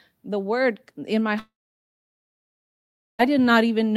the word, in my I did not even